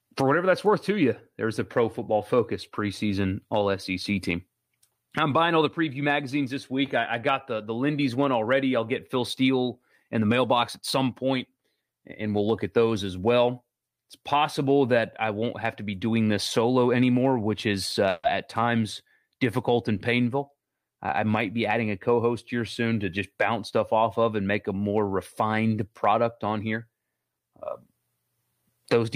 for whatever that's worth to you, there's the Pro Football Focus preseason All SEC team. I'm buying all the preview magazines this week. I, I got the the Lindy's one already. I'll get Phil Steele in the mailbox at some point, and we'll look at those as well. It's possible that I won't have to be doing this solo anymore, which is uh, at times difficult and painful. I-, I might be adding a co host here soon to just bounce stuff off of and make a more refined product on here. Uh, those